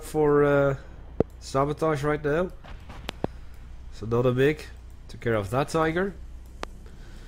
for uh, sabotage right now. So Dota Big took care of that tiger.